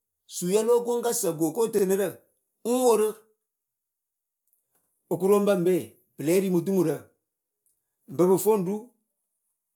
suyǝ lóo ko ŋ kǝ sǝ kookodɨnɨrǝ ŋ worɨ. okuroŋbǝ be pɨ lée ri mɨ dumurǝ. bɨ pɨ foŋ ɖu,